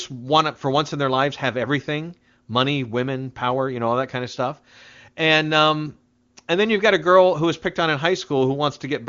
want to, for once in their lives, have everything money, women, power, you know, all that kind of stuff. And um, and then you've got a girl who was picked on in high school who wants to get